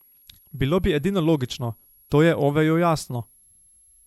Bilo bi edino logično, to je Oveju jasno.